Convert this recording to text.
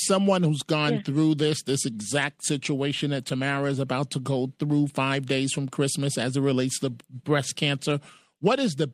someone who's gone yeah. through this this exact situation that Tamara is about to go through five days from Christmas as it relates to breast cancer, what is the